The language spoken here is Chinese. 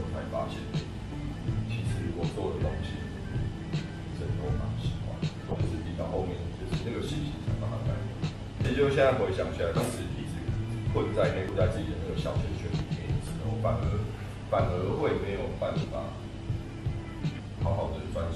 后才发现，其实我做的东西真的我蛮喜欢，就是比较到后面就是那个心情才把它其也就现在回想起来，当时一直困在、内固在自己的那个小圈圈里面，的时候，反而反而会没有办法好好的专